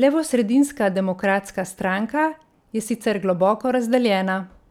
Levosredinska Demokratska stranka je sicer globoko razdeljena.